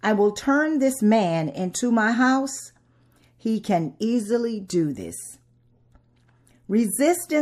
I will turn this man into my house, he can easily do this. Resistance